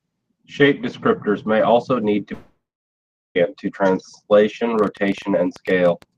Shape descriptors may also need to invariant to translation, rotation, and scale.